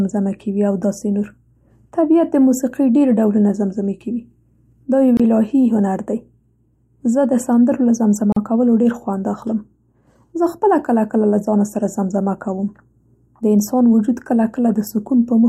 زمزمه کوي او داسې نور. طبیعت د موسیقۍ ډېر ډولونه زمزمه کوي. دا یو الهي هنر دی. زه د سندرو له زمزمه کولو ډېر خوند اخلم. زه خپله کله کله له ځان سره زمزمه کوم. د انسان وجود کله کله د سکون په